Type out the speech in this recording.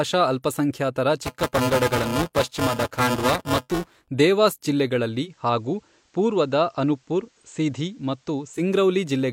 ಭಾಷಾ ಅಲ್ಪಸಂಖ್ಯಾತರ ಚಿಕ್ಕಪಂಗಡಗಳನ್ನು ಪಶ್ಚಿಮದ ಖಾಂಡ್ವಾ ಮತ್ತು ದೇವಾಸ್ ಜಿಲ್ಲೆಗಳಲ್ಲಿ ಹಾಗೂ ಪೂರ್ವದ ಅನುಪ್ಪುರ್, ಸಿಧಿ ಮತ್ತು ಸಿಂಗ್ರೌಲಿ